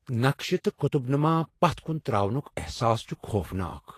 نقشہِ تہٕ قُطُب نُما پتھ كُن تراونک احساس چھُ خوفناک۔